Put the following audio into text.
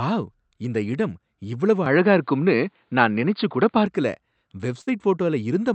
Wow! இந்த இடம் இவ்வளவு அழகா இருக்கும்னு நான் நினைச்சு கூட பார்க்கல. வெப்சைட் ஃபோட்டோல இருந்த